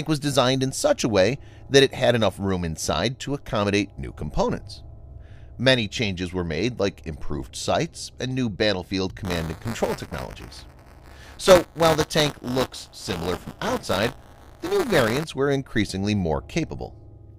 was designed in such a way that it had enough room inside to accommodate new components. Many changes were made like improved sights and new battlefield command and control technologies. So while the tank looks similar from outside, the new variants were increasingly more capable.